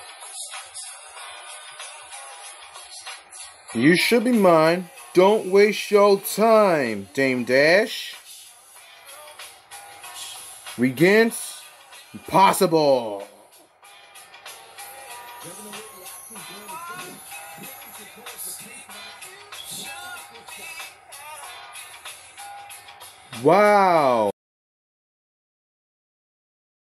You should be mine. Don't waste your time, Dame Dash. Regents, impossible. Wow!